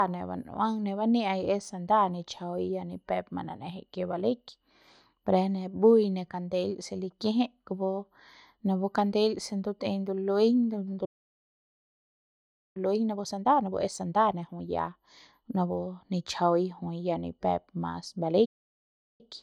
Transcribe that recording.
ne ban'uang ne bania'a ya es sanda nichjai ya ni pep nan'ejei ke baleik pure mbu'ui ne kandel se likijit kupu napu kandel se ndutei ndulueiñ ndulueiñ napu sanda napu es sanda ne jui ya napu nichjai jui ya ni pep mas baleik